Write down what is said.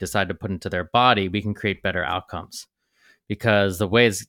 decide to put into their body, we can create better outcomes. Because the way it's